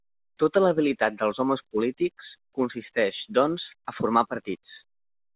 Tota l'habilitat dels homes polítics consisteix, doncs, a formar partits.